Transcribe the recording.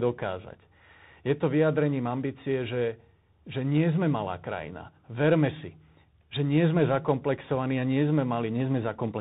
dokázať. Je to vyjadrením ambície, že, že nie sme malá krajina. Verme si, že nie sme zakomplexovaní a nie sme mali, nie sme zakomplexovaní